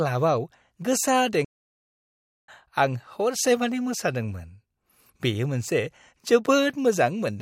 क्लाबाव गोसा देंखो आं हरसेमानि मोसादोंमोन। बेयो मोनसे जोबोद मोजां